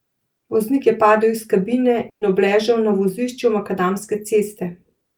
Voznik je padel iz kabine in obležal na vozišču makadamske ceste.